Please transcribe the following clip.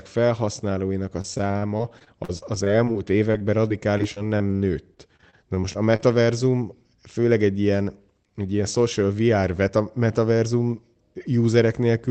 felhasználóinak a száma az, az elmúlt években radikálisan nem nőtt. Na most a metaverzum, főleg egy ilyen, egy ilyen social VR veta, metaverzum userek nélkül